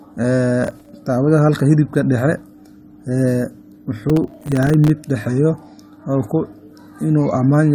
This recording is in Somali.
la taabto, halka hilibka dhexe ama uu yahay mid u dhexeeya adkaanta iyo jilicsanaanta. Hababkan